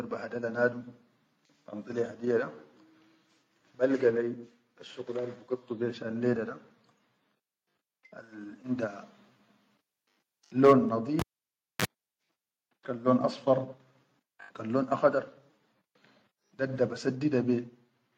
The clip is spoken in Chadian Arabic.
bahdala le nadum ban di le hadiya da, balga leyi asshuqulai bigadu shal leda da al inda lon nadeef, kan lon asfar, kan lon akhadar dadda basaddi be